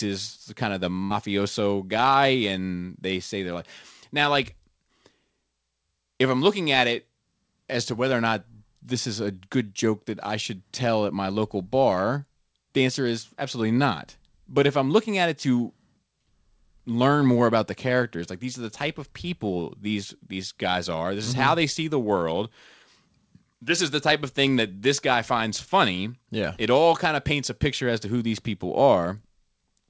appeases kind of the mafioso guy, and they say they're like, now, like, if I'm looking at it as to whether or not this is a good joke that I should tell at my local bar, the answer is absolutely not. But if I'm looking at it to learn more about the characters, like these are the type of people these these guys are. This is mm-hmm. how they see the world. This is the type of thing that this guy finds funny. Yeah. It all kind of paints a picture as to who these people are.